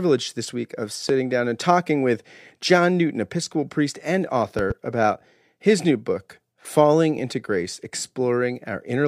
privilege this week of sitting down and talking with John Newton, Episcopal priest and author, about his new book, Falling into Grace Exploring Our Inner